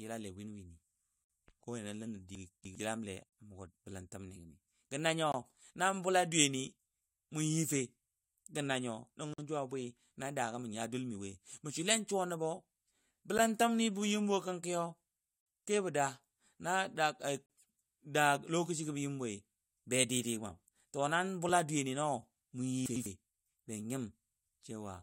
yə Lale winɨ nən nə dɨ yɨLamle mugo bə Lantən Juwabwɨ, na daaga mə nya duLmɨ woi mə switwn suwa nəbo- bəLəntəmnɨ bə Yəmwo kəngkɨ Yo Ke bə daa. nə-da a- daa bə yɨm wo yo be dɨdɨ gwam nan bota dwiyeni no muyife? benyəm